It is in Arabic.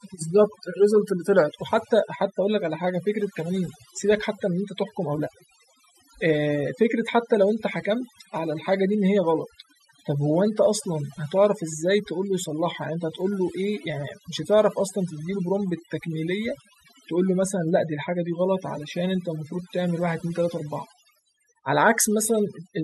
بالظبط الريزلت اللي طلعت وحتى حتى اقول لك على حاجه فكره كمان سيبك حتى من انت تحكم او لا آه، فكره حتى لو انت حكمت على الحاجه دي ان هي غلط طب هو انت اصلا هتعرف ازاي تقول له يصلحها يعني انت هتقول له ايه يعني مش هتعرف اصلا تديله برومبت التكميليه تقول له مثلا لا دي الحاجه دي غلط علشان انت المفروض تعمل واحد اتنين تلاته اربعه على عكس مثلا